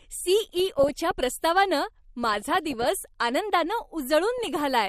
सी.ई.ओ.च्या प्रस्तावानं माझा दिवस आनंदानं उजळून निघालाय.